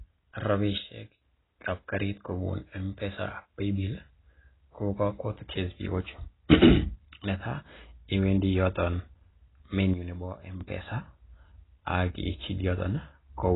rabishek ab karit kobun M-Pesa paybill ko kokwoutik che isubi ko chu: Netai iwendi yoton menu nebo M-Pesa ak ichil yoto